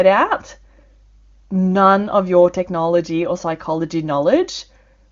out, none of your technology or psychology knowledge